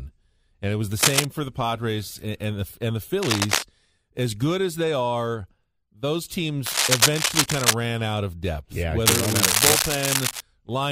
and it was the same for the Padres and the and the Phillies, as good as they are, those teams eventually kind of ran out of depth. Yeah, whether it was bullpen. Yep